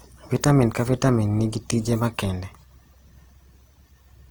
Vitamin ka vitamin nigi tije makende.